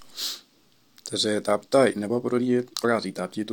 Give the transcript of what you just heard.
teset ab tai ne bo pororiet ko kasit ab chi